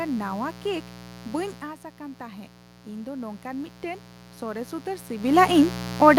ᱱᱟᱣᱟ ᱠᱮᱠ ᱵᱟᱹᱧ ᱟᱸᱥ ᱟᱠᱟᱱ ᱛᱟᱦᱮᱸ ᱤᱧ ᱫᱚ ᱱᱚᱝᱠᱟᱱ ᱢᱤᱫᱴᱟᱝ ᱥᱚᱨᱮᱥ ᱩᱛᱟᱹᱨ ᱥᱤᱵᱤᱞᱟᱜ ᱤᱧ ᱚᱰᱟᱨ